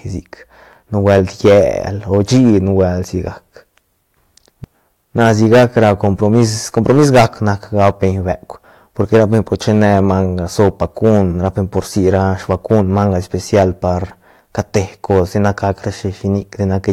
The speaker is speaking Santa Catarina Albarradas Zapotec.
sic nubuelt hiel o rshi nu buelt si gac na sigac ra compromis- compromis gac ra gapbeñ beuk porque rap beñ por chine manga soob vacun rapbeñ por sira vacun manga especial par cate cos ten nac gac ra shi shinic ten nac